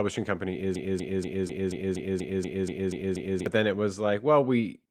publishing company is but then it was like, well, we